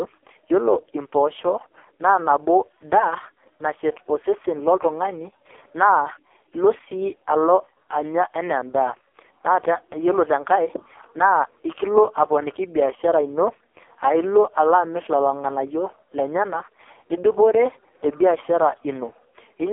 ore mposho naa nabo daa nashet osesen loltunganai naaa ilo sii alo anya anaa endaa naa yiolo tenkae ekilo sii aponiki biashara ino ,aa ilo alo amir lelo nganayio lenyenak nidupore tebiashara ino.